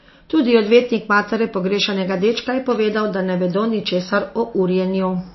Tudi odvetnik matere pogrešanega dečka je povedal, da ne vedo ničesar o urjenju.